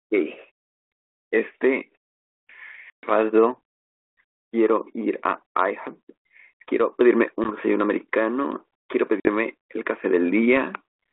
Ey, Este sábado quiero ir a IHOP, quiero pedirme un desayuno americano, quiero pedirme el café del día,